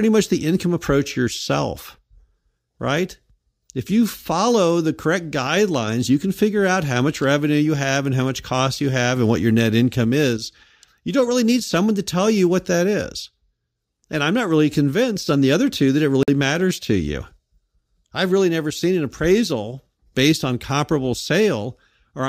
much the income approach yourself, right? If you follow the correct guidelines, you can figure out how much revenue you have and how much cost you have and what your net income is. You don't really need someone to tell you what that is. And I'm not really convinced on the other two that it really matters to you. I've really never seen an appraisal based on comparable sale or